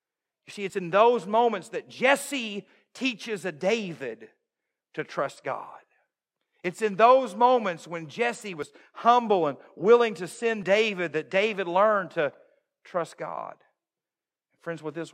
You see, it's in those moments that Jesse teaches a David to trust God. It's in those moments when Jesse was humble and willing to send David that David learned to trust God. Friends, what this